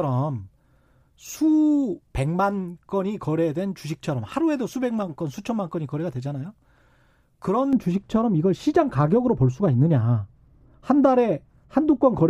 주식처럼 수백만 건이 거래된 주식처럼 하루에도 수백만 건, 수천만 건이 거래가 되잖아요. 그런 주식처럼 이걸 시장 가격으로 볼 수가 있느냐. 한 달에 한두 건